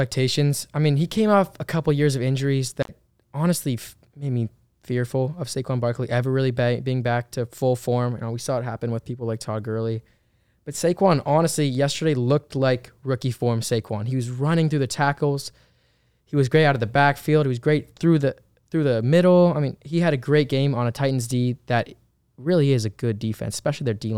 expectations. I mean, he came off a couple years of injuries that honestly made me fearful of Saquon Barkley ever really ba- being back to full form. And you know, we saw it happen with people like Todd Gurley. But Saquon, honestly, yesterday looked like rookie form Saquon. He was running through the tackles. He was great out of the backfield. He was great through the through the middle. I mean, he had a great game on a Titans D that really is a good defense, especially their D